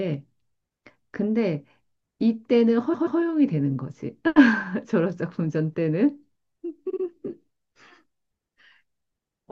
근데 이때는 허용이 되는 거지. 졸업작 품절 때는.